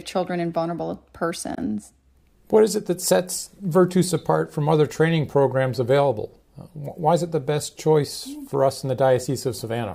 of children and vulnerable persons. What is it that sets Virtus apart from other training programs available? Why is it the best choice for us in the Diocese of Savannah?